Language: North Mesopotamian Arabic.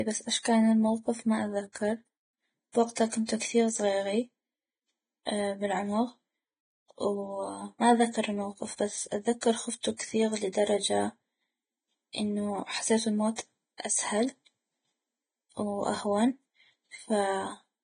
بس اش كان الموقف ما أذكر بوقتا كنتو كثيغ زغيغي بالغمغ و ما اذكر الموقف بس أذكر خفتو كثيغ لدرجة انو حسيتو الموت أسهل و أهون ف